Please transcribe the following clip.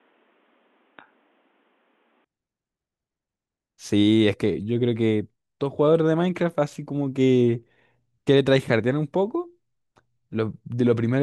Sí, es que yo creo que todo jugador de Minecraft, así como que quiere tryhardear un poco, lo, de lo primero